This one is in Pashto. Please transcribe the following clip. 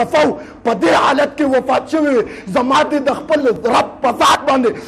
خفو په دې حالت کې وفات شوه زما د خپل رب په ذات باندې